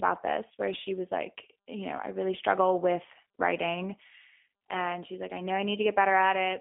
about this where she was like, you know, I really struggle with writing. And she's like, I know I need to get better at it,